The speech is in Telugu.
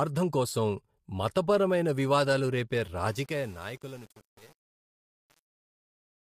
స్వార్ధం కోసం మతపరమైన వివాదాలు రేపే రాజకీయ నాయకులను చూస్తే వికారం అనిపిస్తుంది.